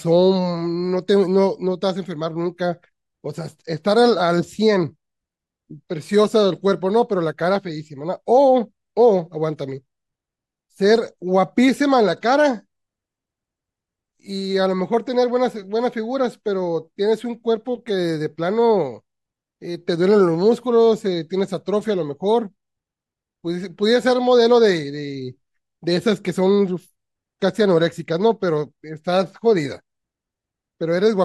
corazón, no te, no, no te vas a enfermar nunca? O sea, estar al, al 100, preciosa del cuerpo, no, pero la cara feísima, ¿no? O, o, aguántame ser guapísima en la cara y a lo mejor tener buenas, buenas figuras, pero tienes un cuerpo que de plano eh, te duelen los músculos, eh, tienes atrofia a lo mejor. Pudi- Pudiera ser modelo de, de, de esas que son casi anoréxicas, ¿no? Pero estás jodida, pero eres